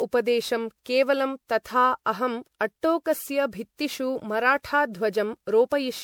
उपदेशं केवलं तथा अहम् अट्टोकस्य भित्तिषु मराठाध्वजं रोपयिष्यामि।